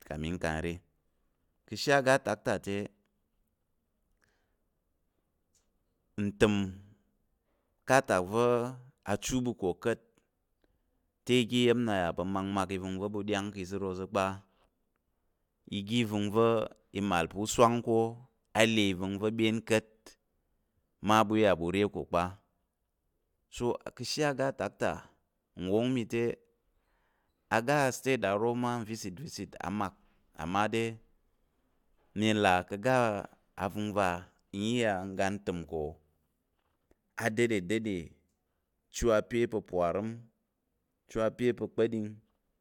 kami kang n re, ka̱ ashe oga atak te, ntəm ká̱ atak va̱ achu ka̱ ka̱t te oga iya̱m nna yà pa̱ makmak ivəngva̱ ɓu ɗyang ka̱ ìzər. oza̱ kpa oga ivəngva̱ mal pa̱ u swang ko a le ivəngva̱ byen ka̱t mma ɓu iya ɓu re ko kpa. so ka̱ ashe oga atak ta n wong mi te, oga state aro mma iya visit chit amak amma. mi là ka̱ ashe avəngva iya n ga n təm ko adade dade chu ape pa̱ parəm, chu ape pa̱ kpa̱ɗing.